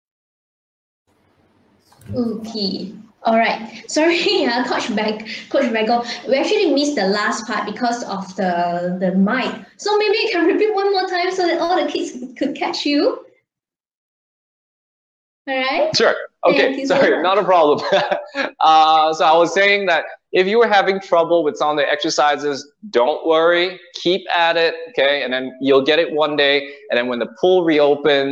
Okay. All right. Sorry, uh, Coach Beg, Coach Bego. We actually missed the last part because of the the mic. So maybe you can repeat one more time so that all the kids could catch you. All right. Sure. Okay. Sorry, not a problem. uh, so I was saying that if you were having trouble with some of the exercises, don't worry. Keep at it. Okay, and then you'll get it one day. And then when the pool reopens,